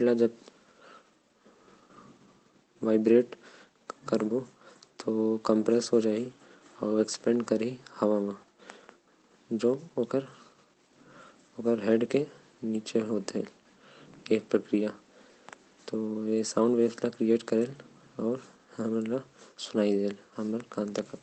ला जब वाइब्रेट कार्बो त ओ। कंप्रेस हो जाहि आऊ एक्सपैंड करही हवा म। ए प्रक्रिया ओकर हेड के नीचे होते।